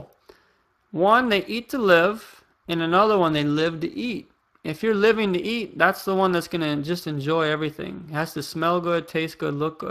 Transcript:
One, they eat to live, and another one, they live to eat. If you're living to eat, that's the one that's gonna just enjoy everything. It has to smell good, taste good, look